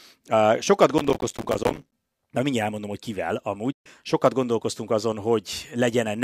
Sokat gondolkoztunk azon, Na mindjárt elmondom, hogy kivel amúgy. Sokat gondolkoztunk azon, hogy legyen-e